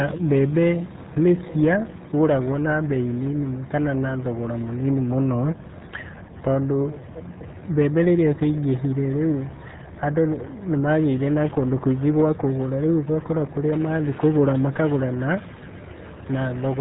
mbembe nĩ ciagũragwo na mbei nini kana na thogora mũnini mũno tondũ mbembe rĩrĩa ciaingĩhire rĩu andũ nĩ magĩire na kũndũ kũingĩ gwa kũgũra. Rĩu ũgakora kũrĩa mathiĩ kũgũra makagũra na thogora